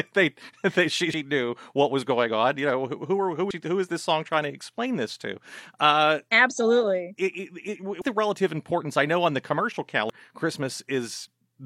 they, they, they, she, she knew what was going on. You know, who, who, are, who she? Who is this song trying to explain this to? Uh, Absolutely. It, it, it, what the relative importance? I know on the commercial calendar, Christmas is